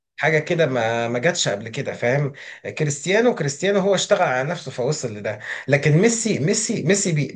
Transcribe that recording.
حاجه كده ما ما جاتش قبل كده فاهم كريستيانو كريستيانو هو اشتغل على نفسه فوصل لده لكن ميسي ميسي ميسي بي